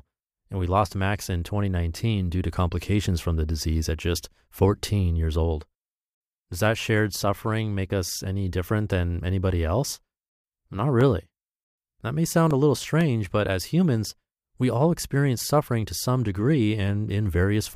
and we lost Max in 2019 due to complications from the disease at just 14 years old. Does that shared suffering make us any different than anybody else? Not really. That may sound a little strange, but as humans, we all experience suffering to some degree and in various